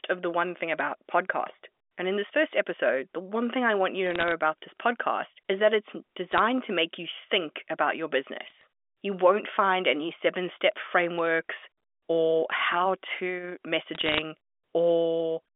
of the One Thing About podcast. And in this first episode, the one thing I want you to know about this podcast is that it's designed to make you think about your business. You won't find any seven step frameworks or how to messaging or